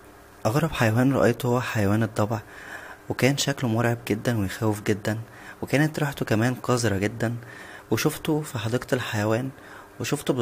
اغرب حيوان رايته هو حيوان الضبع وكان شكله مرعب جدا ويخوف جدا و كانت ريحته كمان قذره جدا و شوفته فى حديقى الحيوان وشوفته